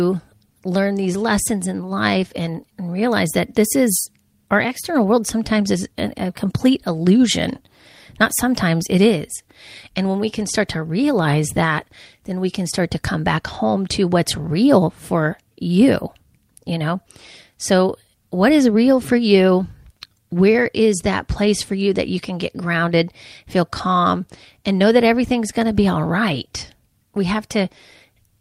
learn these lessons in life and, and realize that this is our external world sometimes is a, a complete illusion not sometimes it is. And when we can start to realize that, then we can start to come back home to what's real for you you know? So, what is real for you? Where is that place for you that you can get grounded, feel calm, and know that everything's going to be all right? We have to